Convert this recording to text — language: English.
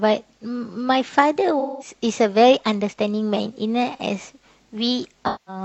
but mm my father is a very understanding man you know as we are